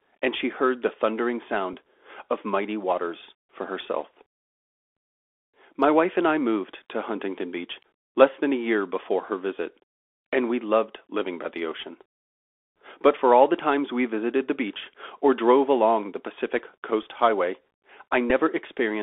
and she heard the thundering sound of mighty waters for herself. My wife and I moved to Huntington Beach less than a year before her visit, and we loved living by the ocean. But for all the times we visited the beach or drove along the Pacific Coast Highway, I never experienced